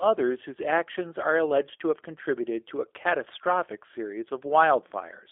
others whose actions are alleged to have contributed to a catastrophic series of wildfires.